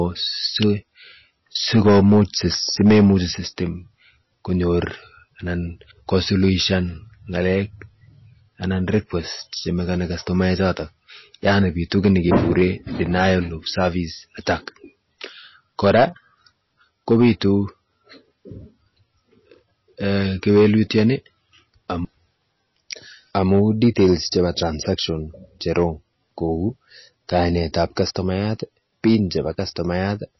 simemuchi system konyor anan ko suluishan ngalek anan requests chemekani kastomaechotok yaani bitu kiy nekekure denial of service attack kora kobitu kewelutioni amu details chebo transactions che wrong kou kainetab kastomayat pin chebo kastomayat